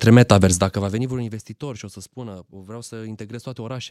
metavers. Dacă va veni vreun investitor și o să spună vreau să integrez toate orașele